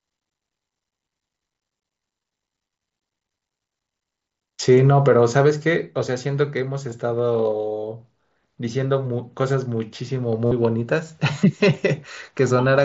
Sí, no, pero ¿sabes qué? O sea, siento que hemos estado diciendo mu- cosas muchísimo muy bonitas, que sonara